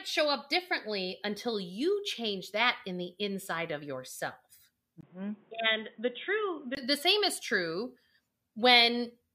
show up differently until you change that in the inside of yourself. Mm-hmm. And the true, the, the same is true when